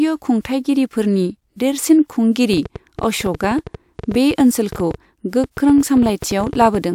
खुंथायगिरिफोरनि देरसिन खुंगिरि अश'कआ बे ओनसोलखौ गोख्रों सामलायथियाव लाबोदों।